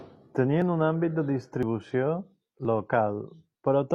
Tenien un àmbit de distribució local, però